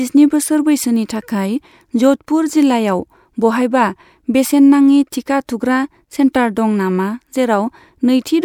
जिस्नि बोसोर बैसोनि थाखाय जधपुर जिल्लायाव बहायबा बेसेन नाङि टिका थुग्रा सेन्टार दं नामा जेराव नैथि